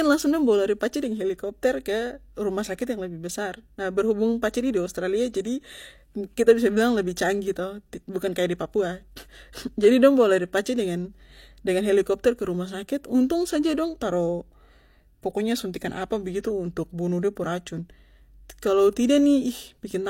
dong bawa lari pace deng helikopter ke rumah sakit yang lebih besar nah berhubung pace nih de di australi jadi kita bisa lebih canggih toh bukan kaya di papua jadi dong bawa dong bawah lari pace deng helikopter ke rumah sakit untung saja dong taro pokoknya suntikan apa begitu untuk bunuh de pu racun kalo tidak nih ih bikin